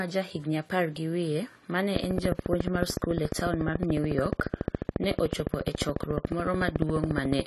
ma jahigni apar gi wiye ma ne en japuonj mar skul e taon mar New York, ne ochopo e chokruok moro maduong ' ma ne